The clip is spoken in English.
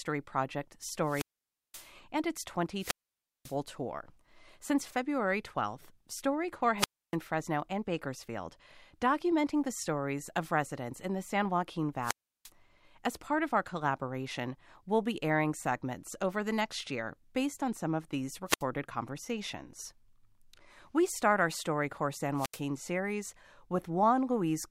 project and its 2020 tour. Since February 12th, StoryCorps in Fresno and Bakersfield, documenting the stories of residents in the San Joaquin As part of our collaboration, we'll be airing segments over the next year based on some of these recorded conversations. We start our StoryCorps San Joaquin series with Juan Luis